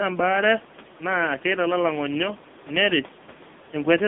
ina baare naa keitalala ing'onyo neret ekwetita